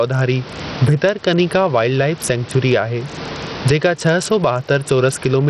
चौधारी Bhitarkanika wildlife sanctuary आहे, जेका छह सौ ॿाहत्तर चौरस